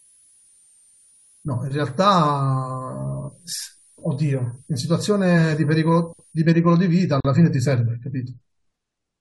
No, in realtà, oddio, in situazione di pericolo di, pericolo di vita alla fine ti serve, capito?